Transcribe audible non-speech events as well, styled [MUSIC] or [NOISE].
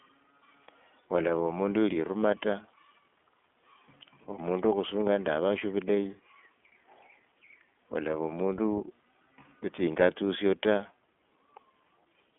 olava mundu we liruma ta, omundu wokhusunga nende avasho vulayi, olava omundu [NOISE] wetsingatsusio